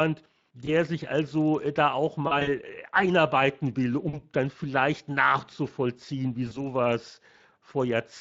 der sich also äh, da auch mal äh, einarbeiten will, um dann vielleicht nachzuvollziehen, wie sowas vor